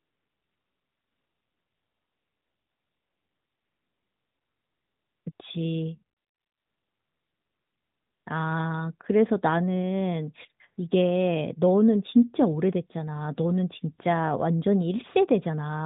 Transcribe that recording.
그치. 아, 그래서 나는 이게 너는 진짜 오래됐잖아. 너는 진짜 완전히 1세대잖아.